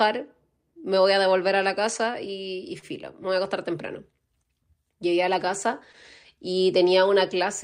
enojar, me voy a devolver a la casa y, filo, me voy a acostar temprano. Llegué a la casa y tenía una clase,